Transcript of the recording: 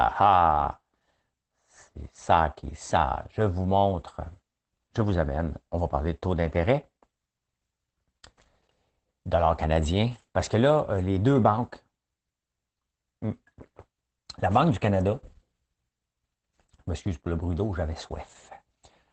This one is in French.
ah! C'est ça, qui est ça. Je vous montre, je vous amène. On va parler de taux d'intérêt. Dollar canadien. Parce que là, euh, les deux banques, la Banque du Canada, je m'excuse pour le bruit d'eau, j'avais soif.